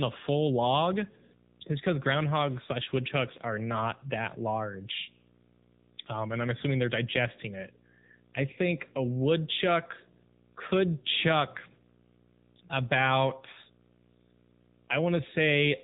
a full log, just because groundhog slash woodchucks are not that large, um, and I'm assuming they're digesting it. I think a woodchuck could chuck about, I want to say,